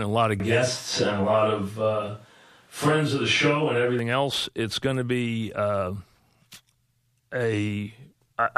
a lot of guests and a lot of uh, friends of the show and everything else. It's going to be uh, a, I